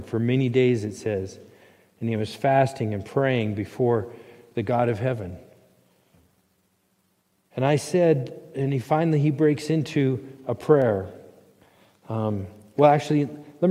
for many days, it says. And he was fasting and praying before the God of heaven. And I said, and he finally he breaks into a prayer. Um, well, actually, let